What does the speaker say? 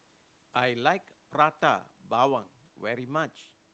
I like Prata Bawang very much